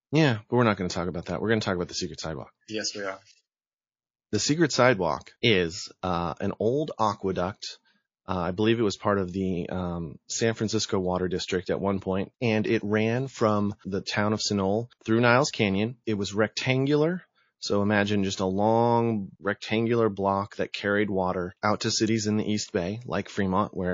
yeah, but we're not going to talk about that. We're going to talk about the secret sidewalk. Yes, we are. The secret sidewalk is uh, an old aqueduct. Uh, I believe it was part of the um, San Francisco Water District at one point, and it ran from the town of Sunol through Niles Canyon. It was rectangular. So imagine just a long rectangular block that carried water out to cities in the East Bay, like Fremont, where